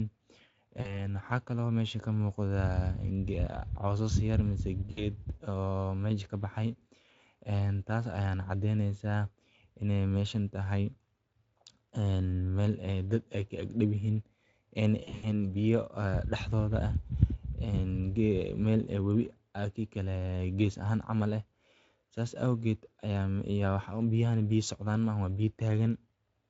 Waxaa kale oo meesha ka muuqda caws yar ama geedo meesha ka baxaya. Taasna waxay caddeyneysaa in meeshaan ay tahay meel dadka ag dhow yihiin, ayna ahayn biyo dhexdeeda, meel wabi gees ahaan ah camal. Saas awgeed, biyahan biyo socda ma aha, waa biyo taagan.